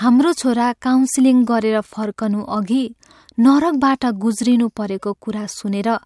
हाम्रो छोरो काउन्सिलिङ गरेर फर्कनु अघि नरकबाट गुज्रिनु परेको कुरा सुनेर